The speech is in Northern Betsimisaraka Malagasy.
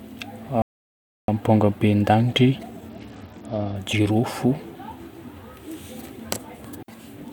ampongabendanitry, jirofo,